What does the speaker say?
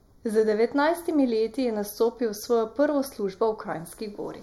Z devetnajstimi leti je nastopil svojo prvo službo v Kranjski Gori.